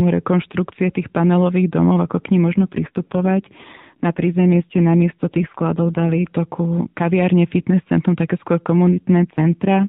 rekonštrukcie tých panelových domov, ako k ním možno pristupovať. Na prízemie ste namiesto tých skladov dali toku kaviárne, fitness centrum, také skôr komunitné centra.